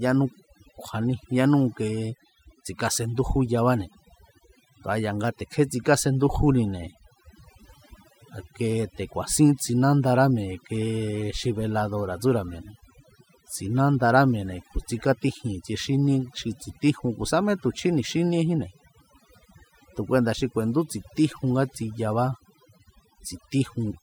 yanú kju̱a̱ní yánú ike tsi̱kasendújú yabáne̱ tu̱a ya̱nga te̱kje tsikásendújúnine̱ a̱ke te̱ ku̱a̱sín tsinándará mi̱e̱ e̱kee xi beladora̱ tsúra̱ mi̱e̱ne̱, tsinándará mi̱e̱ne̱ tsikátíjin i̱tsie xíníé xi tsi̱tíjun ku̱ sámé tu̱ chji ni̱ xíníejínne̱ tu̱ kuendá xi ku̱e̱ndú tsi̱tíjun ngátsi yabá tsi̱tíjun eso̱